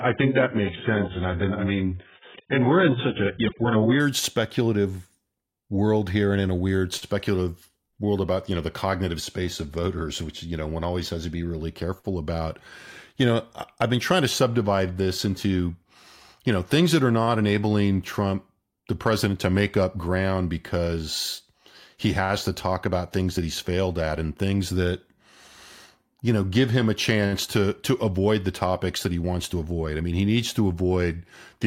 I think that makes sense. And I've been, I mean, and we're in such a you know we're in a weird speculative world here and in a weird speculative world about you know the cognitive space of voters which you know one always has to be really careful about you know i've been trying to subdivide this into you know things that are not enabling trump the president to make up ground because he has to talk about things that he's failed at and things that you know give him a chance to to avoid the topics that he wants to avoid i mean he needs to avoid the